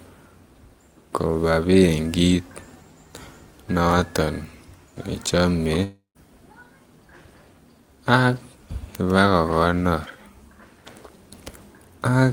kobaa benkit noton ne chome ak bako kogonor ak